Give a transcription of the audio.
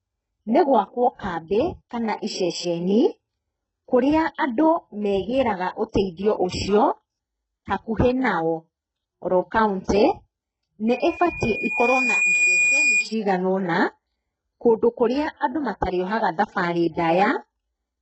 nĩ gwakwo kambĩ kana iceceni kũrĩa andũ megĩraga ũteithio ũcio hakuhĩ nao. Oro kauntĩ nĩĩbatiĩ ĩkorwo na iceceni cigana ũna kũndũ kũrĩa andũ matarĩohaga thabarĩ ndaya